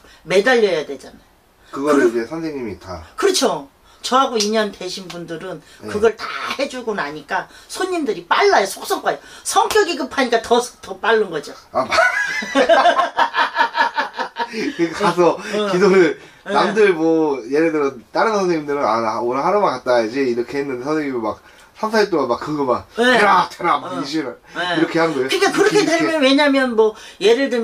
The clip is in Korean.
매달려야 되잖아요. 그거를 그 이제 선생님이 다. 그렇죠. 저하고 인연 되신 분들은 네. 그걸 네. 다 해주고 나니까 손님들이 빨라요. 속속 빨요 성격이 급하니까 더, 더 빠른 거죠. 아, 그 가서 어, 어. 기도를 어. 남들 뭐 예를 들어 다른 선생님들은 아 오늘 하루만 갔다 와야지 이렇게 했는데 선생님이 막 3, 4일 동안 막 그거 막 네. 테라 테라 막 이슈를 네. 이렇게 한 거예요. 그러니까 그렇게 되면 왜냐면 뭐 예를 들면